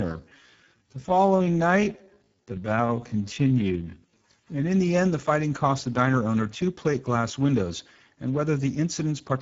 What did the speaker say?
The following night, the battle continued. And in the end, the fighting cost the diner owner two plate glass windows. And whether the incident's